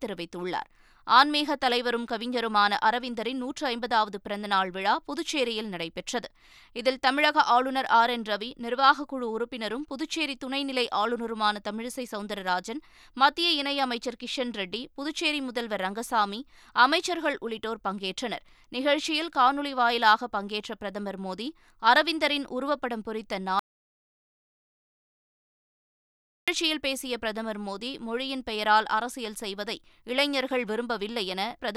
தெரிவித்துள்ளார் ஆன்மீக தலைவரும் கவிஞருமான அரவிந்தரின் நூற்று ஐம்பதாவது பிறந்தநாள் விழா புதுச்சேரியில் நடைபெற்றது இதில் தமிழக ஆளுநர் ஆர் என் ரவி நிர்வாகக் குழு உறுப்பினரும் புதுச்சேரி துணைநிலை ஆளுநருமான தமிழிசை சவுந்தரராஜன் மத்திய இணையமைச்சர் கிஷன் ரெட்டி புதுச்சேரி முதல்வர் ரங்கசாமி அமைச்சர்கள் உள்ளிட்டோர் பங்கேற்றனர் நிகழ்ச்சியில் காணொலி வாயிலாக பங்கேற்ற பிரதமர் மோடி அரவிந்தரின் உருவப்படம் பொறித்த நாணயம் நிகழ்ச்சியில் பேசிய பிரதமர் மோடி மொழியின் பெயரால் அரசியல் செய்வதை இளைஞர்கள் விரும்ப नरेंद्र என பிரதமர்